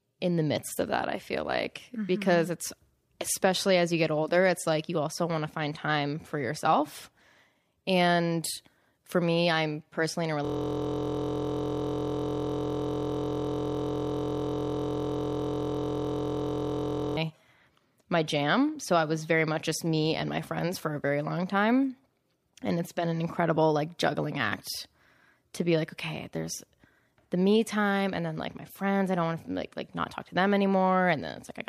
in the midst of that, I feel like, mm-hmm. because it's especially as you get older, it's like you also want to find time for yourself. And for me, I'm personally in a my my jam, so I was very much just me and my friends for a very long time. And it's been an incredible like juggling act to be like, okay, there's the me time and then like my friends. I don't want to like like not talk to them anymore. And then it's like I